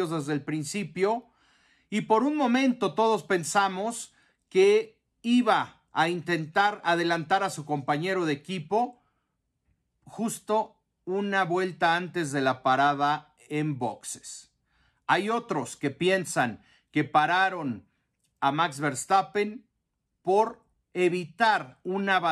desde el principio y por un momento todos pensamos que iba a intentar adelantar a su compañero de equipo justo una vuelta antes de la parada en boxes. Hay otros que piensan que pararon a Max Verstappen por evitar una